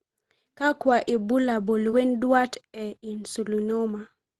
Kakwa ibulabul wonduat e Insulinoma?